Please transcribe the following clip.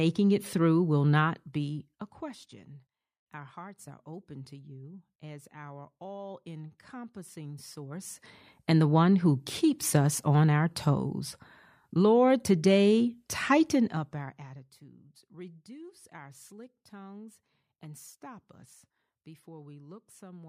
making it through will not be a question. Our hearts are open to you as our all encompassing source and the one who keeps us on our toes. Lord, today, tighten up our attitudes, reduce our slick tongues, and stop us before we look someone